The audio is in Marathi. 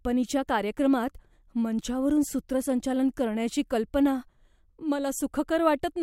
कंपनीच्या कार्यक्रमात मंचावरून सूत्रसंचालन करण्याची कल्पना मला सुखकर वाटत